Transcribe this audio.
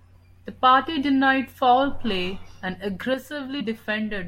The party denied foul play and aggressively defended